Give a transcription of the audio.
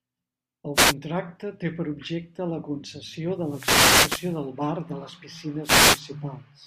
El contracte té per objecte la concessió de l'explotació del bar de les piscines municipals.